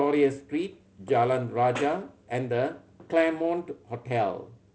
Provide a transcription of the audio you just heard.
Street Jalan Rajah and The Claremont Hotel